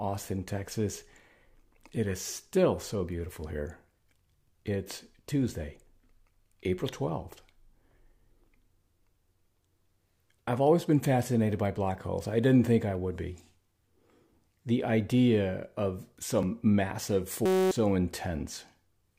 Austin, Texas. It is still so beautiful here. It's Tuesday, April 12th. I've always been fascinated by black holes. I didn't think I would be the idea of some massive force so intense